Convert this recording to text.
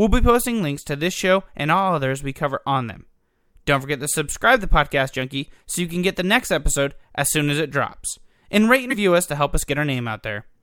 We'll be posting links to this show and all others we cover on them. Don't forget to subscribe to Podcast Junkie so you can get the next episode as soon as it drops. And rate and review us to help us get our name out there.